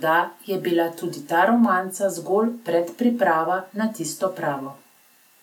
je bila tudi ta romanca zgolj predpriprava na tisto pravo.